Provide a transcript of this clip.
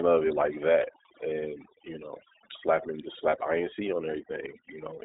of it like that and, you know, slapping, just slap INC on everything, you know,